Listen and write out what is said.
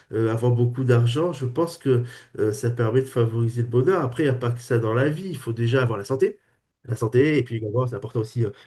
euh, avoir beaucoup d'argent, je pense que euh, ça permet de favoriser le bonheur. Après, il n'y a pas que ça dans la vie. Il faut déjà avoir la santé. La santé, et puis également, c'est important aussi euh,